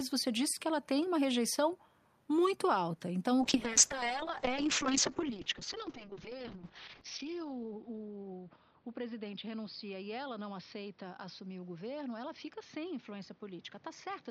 você disse que ela tem uma rejeição muito alta. Então, o que resta a ela é a influência política. Se não tem governo, se o, o, o presidente renuncia e ela não aceita assumir o governo, ela fica sem influência política. Tá certa